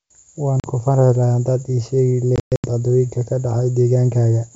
Waan ku farxi lahaa haddii aad ii sheegi lahayd dhacdooyinka ka dhacaya deegaankayaga